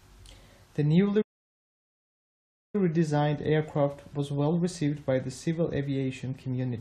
The newly redesigned aircraft was well received by the civil aviation community.